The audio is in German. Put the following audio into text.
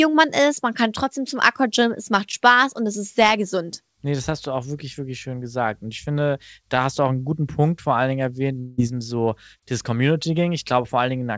jung man ist, man kann trotzdem zum Aqua-Gym, es macht Spaß und es ist sehr gesund. Nee, das hast du auch wirklich, wirklich schön gesagt. Und ich finde, da hast du auch einen guten Punkt vor allen Dingen erwähnt diesem so, dieses community ging Ich glaube, vor allen Dingen in einer